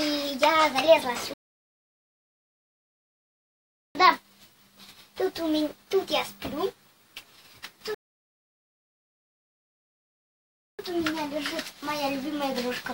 залезла сюда. Тут, у меня, тут я сплю. Тут у меня лежит моя любимая игрушка